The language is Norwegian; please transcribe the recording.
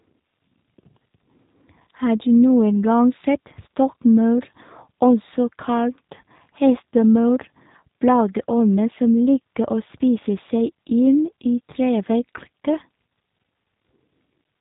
Har du noen gang sett stokkmaur, også kalt hestemaur, plageånden som liker å spise seg inn i treverket?